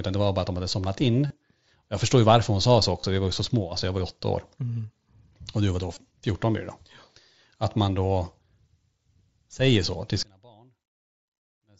utan det var bara att de hade somnat in. Jag förstår ju varför hon sa så också, vi var ju så små, alltså jag var ju åtta år. Mm. Och du var då 14 blir då. Att man då säger så till sina barn. Men